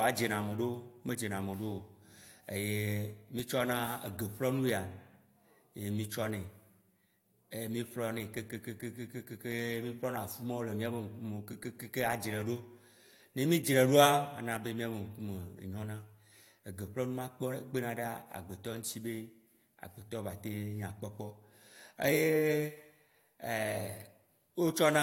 edzena ameɖewo, me dzena ameɖewo ameɖewo. Ye mì tsɔna egeƒlɔnu ya, ye mì tsɔnɛ, ye mì ƒlɔnɛ kekeŋ kekeŋ kekeŋ kekeŋ ye mì ƒlɔna efu mawo le mìabe ŋkume kekeŋ kekeŋ adzrae ɖo, ne midzrae ɖoa, ana be mìabe ŋkume nyona. Egeƒlɔnu ma, kpena ɖe agbetɔ ŋti be agbetɔ batem nya kpɔkpɔ. Eye wotsɔna